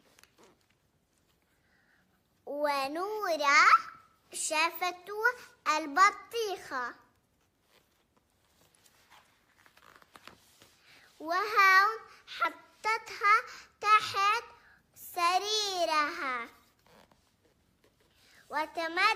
ونورة شافت البطيخة وهاون حطتها تحت سريرها وتمدت